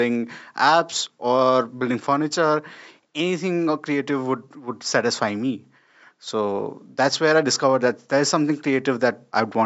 building apps or building furniture, anything creative would would satisfy me. So that's where I discovered that there's something creative that I would want